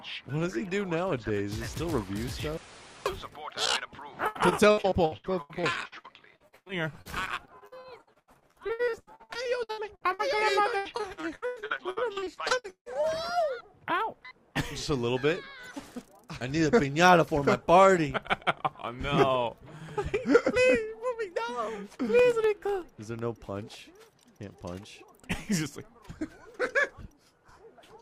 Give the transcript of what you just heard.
What does he do nowadays? Does He still review stuff? to the telephone pole. Telephone pole. Flinger. Please. Hey, you dame. I'm my grandmother. Oh, it hurts. Where my stomach? Ow. Just a little bit. I need a pinata for my party. oh, no. Please, move me down, Please, Rico. Is there no punch? Can't punch. He's just like...